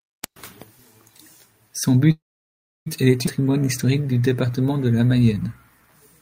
Son but est l'étude patrimoine historique du département de la Mayenne.